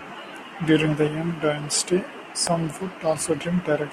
During the Yuan dynasty, some would also drink directly